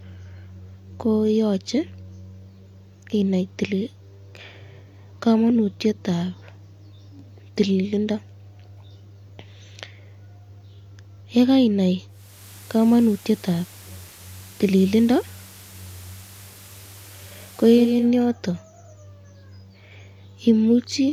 koyache inai kamanutyetab tililindo